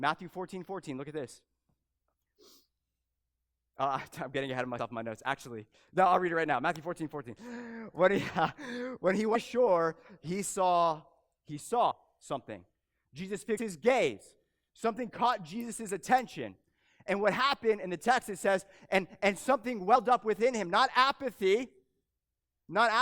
Matthew 14, 14. Look at this. Uh, I'm getting ahead of myself in my notes. Actually, no, I'll read it right now. Matthew 14, 14. When he, when he went ashore, he saw, he saw something. Jesus fixed his gaze. Something caught Jesus' attention. And what happened in the text, it says, and, and something welled up within him, not apathy, not